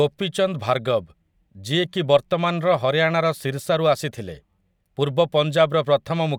ଗୋପୀ ଚନ୍ଦ ଭାର୍ଗବ, ଯିଏକି ବର୍ତ୍ତମାନର ହରିୟାଣାର ସିରସାରୁ ଆସିଥିଲେ, ପୂର୍ବ ପଞ୍ଜାବର ପ୍ରଥମ